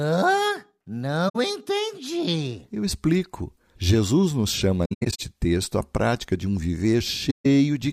Ah, não entendi. Eu explico. Jesus nos chama neste texto à prática de um viver cheio de